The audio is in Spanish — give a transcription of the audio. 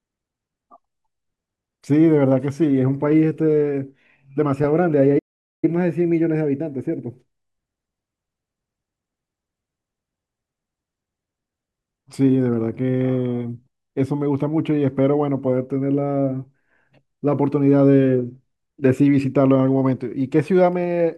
Sí, de verdad que sí, es un país este, demasiado grande, ahí hay más de 100 millones de habitantes, ¿cierto? Sí, de verdad que eso me gusta mucho y espero, bueno, poder tener la, la oportunidad de, de sí visitarlo en algún momento. ¿Y qué ciudad me,